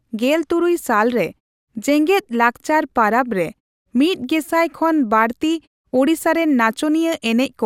ᱜᱮᱞᱛᱩᱨᱩᱭ ᱥᱟᱞ ᱨᱮ, ᱡᱮᱜᱮᱫ ᱞᱟᱠᱪᱟᱨ ᱯᱟᱨᱟᱵᱽ ᱨᱮ ᱢᱤᱛ ᱜᱮᱥᱟᱭ ᱠᱷᱚᱱ ᱵᱟᱹᱲᱛᱤ ᱚᱰᱤᱥᱟ ᱨᱮᱱ ᱱᱟᱪᱚᱱᱤᱭᱟᱹ ᱮᱱᱮᱡ